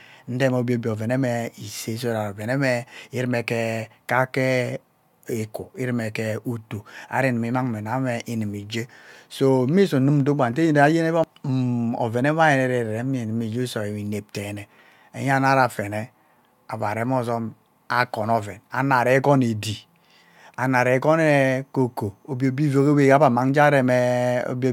Ndem obie obie ovem-neme Nrem obie-obie oveneme ise so that oveneme irume kake ikwu erume-ke utuu. Ari-nume imang-me nnanghe nnumeje. So mmisu nnimedo kpaa-ne ayene oven-we ari-re gererem enimi je-uso inep teene, enya-ano ari afene, avaa arem õzom akono oven, ano-re ẽkono ẽdi ano ari konea koko obie-obie awaeh iviok-be amange eah oviee